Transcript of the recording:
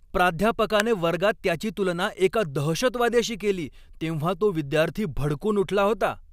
प्राध्यापकाने वर्गात त्याची तुलना एका दहशतवाद्याशी केली तेव्हा तो विद्यार्थी भडकून उठला होता.